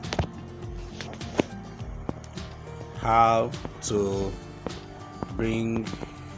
how to bring